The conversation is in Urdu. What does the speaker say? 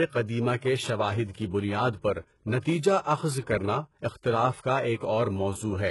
قدیمہ کے شواہد کی بنیاد پر تنیجہ اخذ کرنا اختلاف کا ایک اور موضوع ہے۔